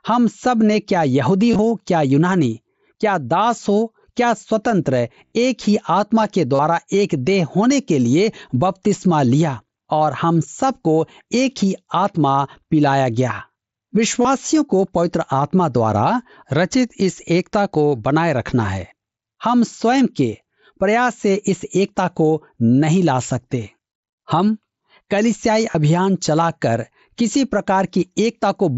हम सब ने क्या यहूदी हो क्या यूनानी क्या दास हो क्या स्वतंत्र एक ही आत्मा के द्वारा एक देह होने के लिए बपतिस्मा लिया और हम सबको एक ही आत्मा पिलाया गया विश्वासियों को पवित्र आत्मा द्वारा रचित इस एकता को बनाए रखना है हम स्वयं के प्रयास से इस एकता को नहीं ला सकते हम कलिसियाई अभियान चलाकर किसी प्रकार की एकता को